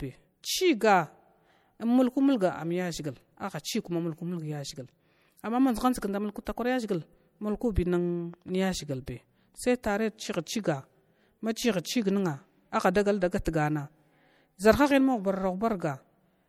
chiga in muku mulg an yashigla aha chig kua muku mulg ya ʒhigla, amma ma dʒna dʒgn da mulku takwa yaʒhigla muki niyaʒhglbi, se tare chihit chiga ma chihit chignn adagal da gatgana ʒarhahina ma mubarara hubaga